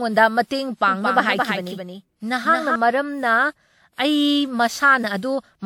ꯑꯩꯉꯣꯟꯗ ꯃꯇꯦꯡ ꯄꯥꯡꯅꯕ ꯍꯥꯏꯈꯤꯕꯅꯤ! ꯅꯍꯥꯛꯅ ꯃꯔꯝꯅ ꯑꯩ ꯃꯁꯥꯟꯅ ꯑꯗꯨ